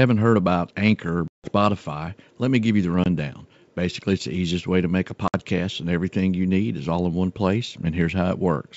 haven't heard about Anchor by Spotify, let me give you the rundown. Basically, it's the easiest way to make a podcast, and everything you need is all in one place. And here's how it works